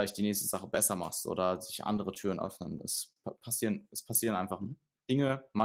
vielleicht die nächste Sache besser machst oder sich andere Türen öffnen. Es passieren, es passieren einfach Dinge